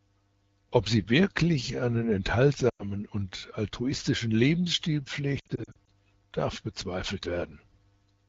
Ob sie wirklich einen enthaltsamen und altruistischen Lebensstil pflegte, darf bezweifelt werden.